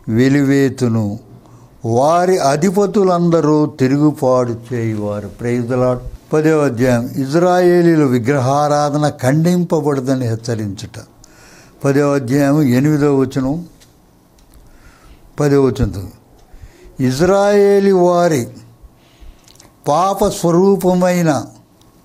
వెలివేతును వారి అధిపతులందరూ తిరుగుపాడు చేయువారు ప్రైజ్లాడ్ పదే అధ్యాయం ఇజ్రాయేలీల విగ్రహారాధన ఖండింపబడదని హెచ్చరించుట పదే అధ్యాయం ఎనిమిదో వచనం పదే వచనం ఇజ్రాయేలి వారి పాప స్వరూపమైన